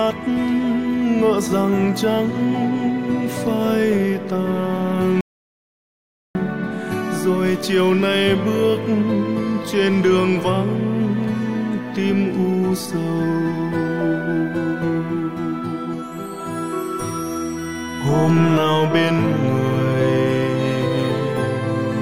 ngỡ rằng trắng phai tàn rồi chiều nay bước trên đường vắng tim u sầu hôm nào bên người